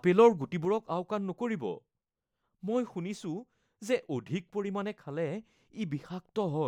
আপেলৰ গুটিবোৰক আওকাণ নকৰিব, মই শুনিছো যে অধিক পৰিমাণে খালে ই বিষাক্ত